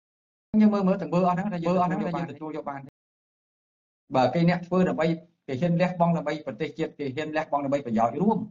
ចឹងយើងមើលមើលទាំងមើលអស់ហ្នឹងថាយើងទទួលយកបានទេបើគេអ្នកធ្វើដើម្បីគេហ៊ានលះបង់ដើម្បីប្រទេសជាតិគេហ៊ានលះបង់ដើម្បីប្រយោជន៍រួម